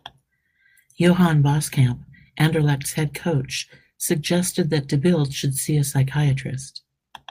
Johan Boskamp, Anderlecht's head coach, suggested that De Bilde should see a psychiatrist.